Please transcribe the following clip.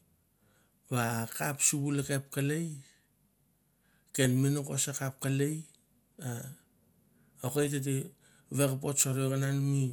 va kap suvu lekep kelei, ken menagos a kap kelei a ok tete va kapot sorvikinan mi